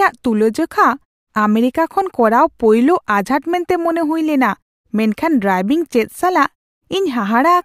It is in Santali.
ᱨᱮᱭᱟᱜ ᱛᱩᱞᱟᱹᱡᱚᱠᱷᱟ ᱟᱢᱮᱨᱤᱠᱟ ᱠᱷᱚᱱ ᱠᱚᱨᱟᱣ ᱯᱳᱭᱞᱳ ᱟᱡᱷᱟᱴ ᱢᱮᱱᱛᱮ ᱢᱚᱱᱮ ᱦᱩᱭ ᱞᱮᱱᱟ, ᱢᱮᱱᱠᱷᱟᱱ ᱰᱨᱟᱭᱵᱷᱤᱝ ᱪᱮᱫ ᱥᱟᱞᱟᱜ, ᱤᱧ ᱦᱟᱦᱟᱲᱟᱜ